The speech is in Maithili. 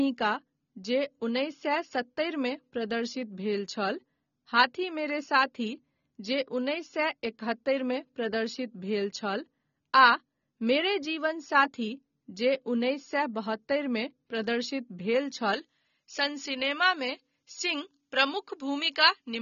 का जे उन्नैस सए सत्तरि मे प्रदर्शित भेल छल, हाथी मेरे साथी जे उन्नैस सए एकहत्तरि मे प्रदर्शित भेल छल, आ मेरे जीवन साथी जे उन्नैस सए बहत्तरि मे प्रदर्शित भेल छल, सन सिनेमामे सिंह प्रमुख भूमिका